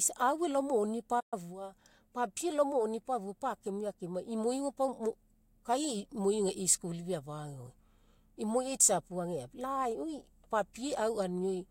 au elao moni epafua, papie elao moni epafua pau akemue akemai imoi auga kai e'i imoi auga, kai e'i school fee afa ageoge imoi e'i tsiapu, lai oi papie au aunimai